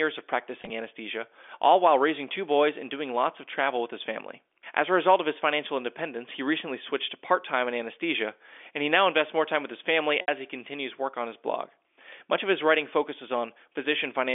years of practicing anesthesia, all while raising two boys and doing lots of travel with his family. As a result of his financial independence, he recently switched to part time in anesthesia, and he now invests more time with his family as he continues work on his blog. Much of his writing focuses on physician financial